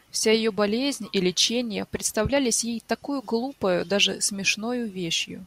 Вся ее болезнь и леченье представлялись ей такою глупою, даже смешною вещью!